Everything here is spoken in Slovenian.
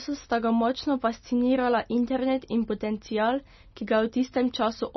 sta ga močno fascinirala internet in potencial, ki ga je v tistem času